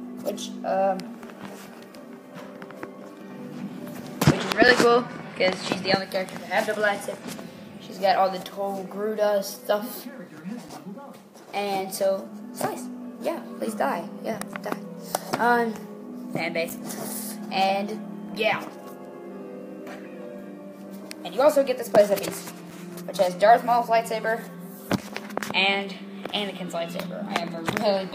which um, which is really cool because she's the only character to have double lightsaber has got all the whole Gruda stuff. And so, it's nice. Yeah, please die. Yeah, die. Um, fan base. And, yeah. And you also get this playset piece, which has Darth Maul's lightsaber and Anakin's lightsaber. I am a really